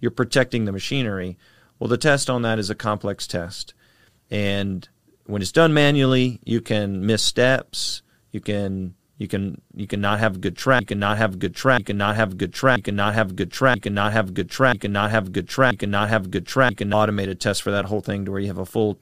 You're protecting the machinery. Well, the test on that is a complex test. And when it's done manually, you can miss steps, you can you can you can not have good tracking automated test for that whole thing, to where you have a full